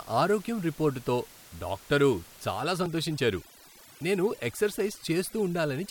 ఆరోగ్యం రిపోర్టుతో డాక్టరు చాలా సంతోషించారు, నేను ఎక్సర్సైజ్ చేస్తూ ఉండాలని